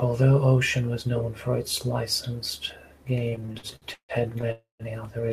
Although Ocean was known for its licensed games, it had many other